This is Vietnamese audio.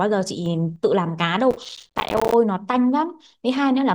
bao giờ chị tự làm cá đâu tại eo ôi nó tanh lắm với hai nữa là